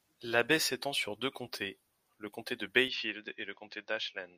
La baie s'étend sur deux comtés, le comté de Bayfield et le comté d'Ashland.